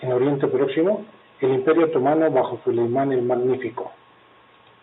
en Oriente Próximo, el Imperio otomano bajo Suleimán el Magnífico.